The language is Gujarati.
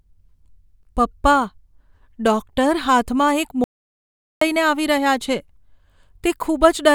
પપ્પા, ડૉક્ટર હાથમાં એક લઈને આવી રહ્યા છે. તે ખૂબ જ